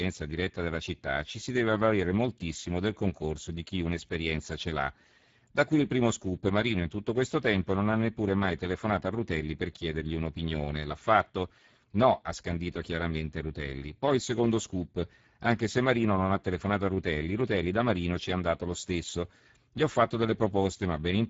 diretta della città ci si deve avvalere moltissimo del concorso di chi un'esperienza ce l'ha. Da qui il primo scoop, Marino in tutto questo tempo non ha neppure mai telefonato a Rutelli per chiedergli un'opinione. L'ha fatto? No, ha scandito chiaramente Rutelli. Poi il secondo scoop. Anche se Marino non ha telefonato a Rutelli, Rutelli da Marino ci è andato lo stesso. Gli ho fatto delle proposte, ma ben